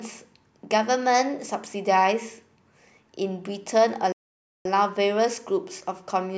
government subsidies in Britain allow various groups of